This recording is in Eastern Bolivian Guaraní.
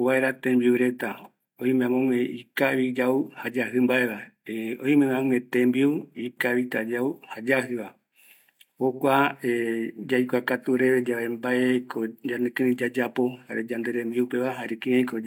vaera tembiu reta, oime amogue ikavi yau jayajɨ mbae va, oime amogue tembiu ikavita yau jayajiva, kua yaikuakatu reve yave mbaeko ñanekirei yayapo, yanderembiu jare kiraita